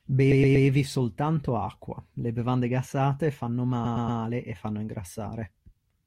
Bevi soltanto acqua, le bevande gassate fanno male e fanno ingrassare.